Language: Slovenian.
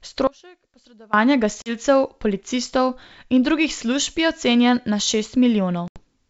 Strošek posredovanja gasilcev, policistov in drugih služb je ocenjen na šest milijonov.